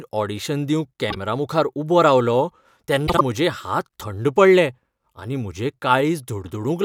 audition दिवंक कॅमेरामुखार उबो रावलों तेन्ना म्हजे हात थंड पडले आनी म्हजें काळीज धडधडूंक